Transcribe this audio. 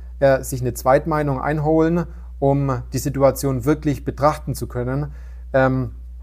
äh, sich eine Zweitmeinung einholen, um die Situation wirklich betrachten zu können. Ähm,